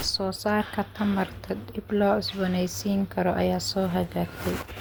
soo saarka tamarta dib loo cusboonaysiin karo ayaa soo hagaagtay.